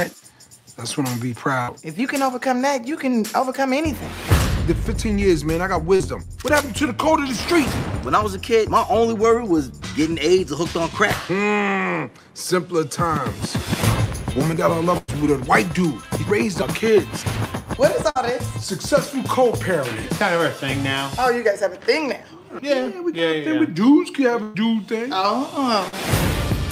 that, that's when I'm gonna be proud. If you can overcome that, you can overcome anything. The 15 years, man, I got wisdom. What happened to the code of the street? When I was a kid, my only worry was getting AIDS or hooked on crack. Hmm, simpler times. Woman that I love is with a white dude. He raised our kids. What is all this? Successful co-parenting. Kind of a thing now. Oh, you guys have a thing now. Yeah, yeah, we got yeah, yeah. Thing dudes can have a dude thing. Oh.